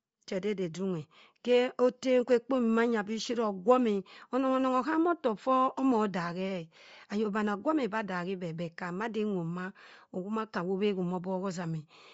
che di ede edung e. Khẹ otem kwa ekpo mbo manya biishit. Ogwọmi ọnọng-ọnọng ohama ọtọk faa omo daghọ e. Ayok bani agwọmi ba adaghibe but kham madi nwop ma akhimoka wor obhehi ọbọk ozame,